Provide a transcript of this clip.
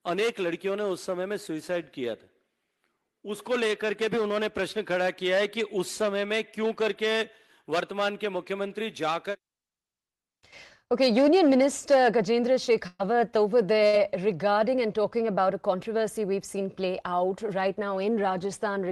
अनेक लड़कियों ने उस समय में सुइसाइड किया था उसको लेकर के भी उन्होंने प्रश्न खड़ा किया है कि उस समय में क्यों करके वर्तमान के मुख्यमंत्री जाकर Okay, Union Minister Gajendra Shekhawat over there regarding and talking about a controversy we've seen play out right now in Rajasthan